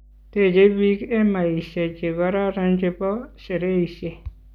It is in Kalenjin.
Techei biik emaishe che kororon che bo shereishe.